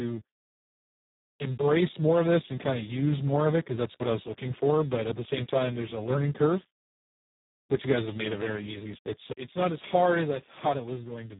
embrace more of this and kind of use more of it because that's what I was looking for. But at the same time, there's a learning curve but you guys have made it very easy. It's it's not as hard as I thought it was going to